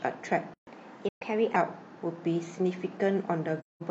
a threat if carried out would be significant on the global